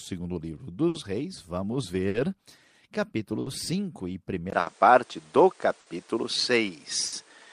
segundo livro dos reis, vamos ver capítulo 5 e primeira parte do capítulo 6. E o nosso